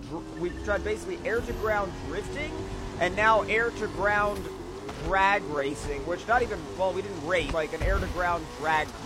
We've tried basically air to ground drifting, and now air to ground drag racing, which not even, well, we didn't race, like an air-to-ground drag